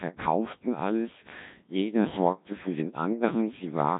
verkauften alles, jeder sorgte für den anderen, sie waren